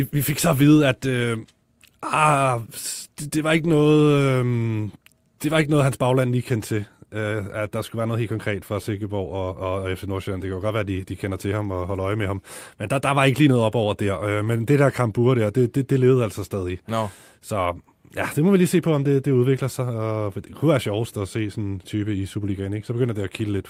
vi fik så at vide, at øh, ah, det, det var ikke noget... Øh, det var ikke noget, hans bagland lige kendte til øh, at der skulle være noget helt konkret fra Silkeborg og, og FC Nordsjælland. Det kan jo godt være, at de, de kender til ham og holder øje med ham. Men der, der var ikke lige noget op over der. Øh, men det der Kambur der, det, det, det levede altså stadig. No. Så ja, det må vi lige se på, om det, det udvikler sig. Og det kunne være sjovt at se sådan en type i Superligaen, ikke? Så begynder det at kilde lidt